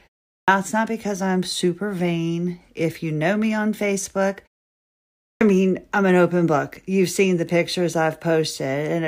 Now, it's not because I'm super vain. If you know me on Facebook, mean, I'm an open book. You've seen the pictures I've posted, and